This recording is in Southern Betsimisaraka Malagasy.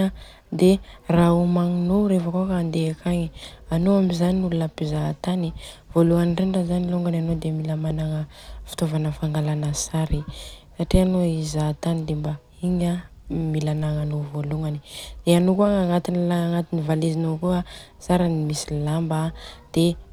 an de ra omagninô rehefa kôa ka handeha de akagny. Anô amizany olona pizaha tany, voaloany indrindra zany lôngany aloka a de mila managna fotôvana fangalana sary. Satria anô izaha tany de i de mba Igny a mila anagnanô vôlohany, de anô kôa agnatiny i valizaonô akô an de mila lamba an de